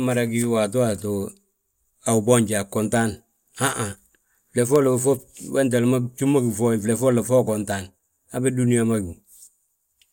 mmada gí waato waati a wu boonje, a gontan, hahaŋ. Flee folo fo fjúm ma gí fwooye, flee folla fo ugontan, habe dúniyaa ma gíw.